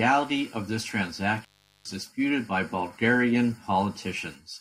legality of this transaction disputed by Bulgarian politicians.